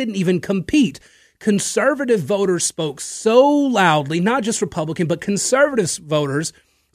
didn't even compete conservative voters spoke so loudly, not just Republican, but conservative voters